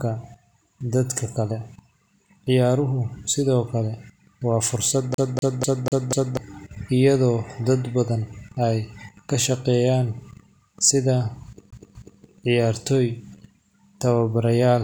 dadka kale. Ciyaaruhu sidoo kale waa fursad iyadoo dad badan ay ka shaqeeyaan sida ciyaartooy, tababarayaal,